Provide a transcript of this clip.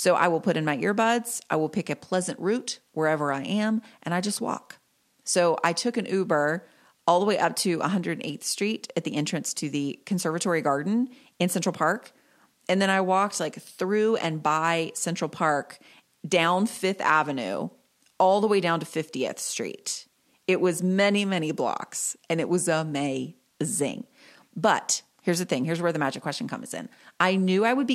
So I will put in my earbuds, I will pick a pleasant route wherever I am, and I just walk. So I took an Uber all the way up to 108th Street at the entrance to the Conservatory Garden in Central Park. And then I walked like through and by Central Park down Fifth Avenue all the way down to 50th Street. It was many, many blocks and it was amazing. But Here's the thing here's where the magic question comes in. I knew I would be